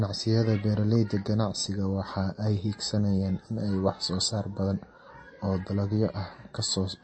Ganacsiyada beeralayda ganacsiga waxa ay higsanayaan in ay wax soo saar badan oo dalagyo ah ay ka soo